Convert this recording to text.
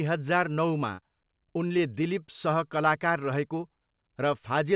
हजार नौमा, उनले दिलीप सह कलाकार रहेको र